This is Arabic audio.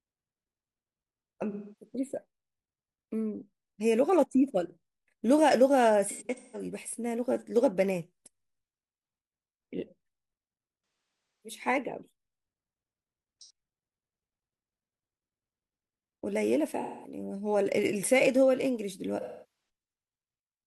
لسه أم. هي لغة لطيفة لغة لغة ستاتي قوي بحس انها لغة لغة بنات حاجة قليلة فعلا هو ال- السائد هو الانجليش دلوقتي